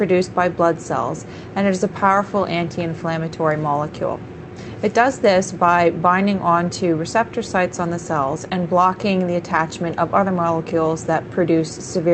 produced by blood cells, and it is a powerful anti inflammatory molecule. It does this by binding onto receptor sites on the cells and blocking the attachment of other molecules that produce severe